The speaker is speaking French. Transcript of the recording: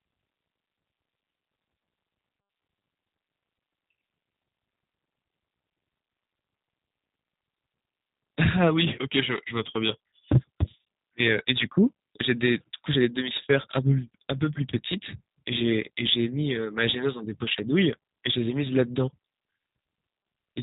Ah oui, ok, je, je vois très bien. Mais euh, et du coup, j'ai des du coup j'ai des demi-sphères un peu plus- un peu plus petites et j'ai et j'ai mis euh, ma génoise dans des poches à douille et je les ai mises là-dedans. Et